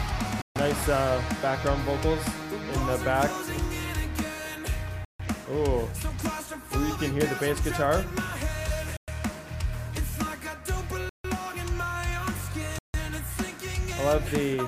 Nice uh, background vocals in the back. Oh, you can hear the bass guitar. I love the